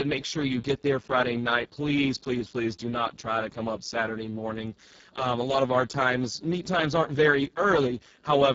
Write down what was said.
to make sure you get there Friday night. Please, please, please do not try to come up Saturday morning. Um, a lot of our times, meet times aren't very early. However,